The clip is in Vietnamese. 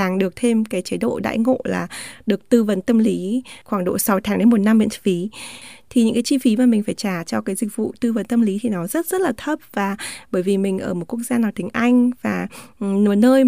càng được thêm cái chế độ đãi ngộ là được tư vấn tâm lý khoảng độ 6 tháng đến một năm miễn phí thì những cái chi phí mà mình phải trả cho cái dịch vụ tư vấn tâm lý thì nó rất rất là thấp và bởi vì mình ở một quốc gia nói tiếng Anh và một nơi